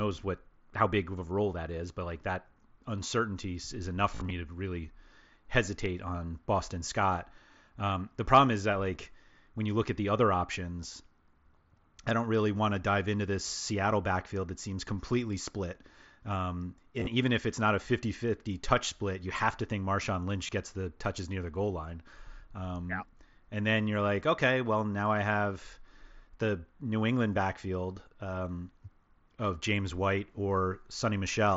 knows what how big of a role that is, but like that uncertainty is enough for me to really hesitate on Boston Scott. Um, the problem is that like when you look at the other options, I don't really want to dive into this Seattle backfield that seems completely split. Um, and even if it's not a 50 50 touch split, you have to think Marshawn Lynch gets the touches near the goal line. Um, yeah. And then you're like, okay, well, now I have the New England backfield um, of James White or Sony Michel.